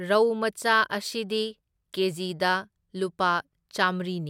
ꯔꯧ ꯃꯆꯥ ꯑꯁꯤꯗꯤ ꯀꯦꯖꯤꯗ ꯂꯨꯄꯥ ꯆꯥꯃ꯭ꯔꯤꯅꯤ꯫